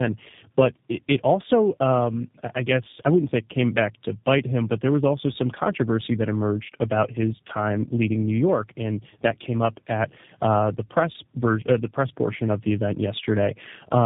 But it, also, um, I guess, I wouldn't say came back to bite him, but there was also some controversy that emerged about his time leading New York, and that came up at uh, the press version, uh, the press portion of the event yesterday.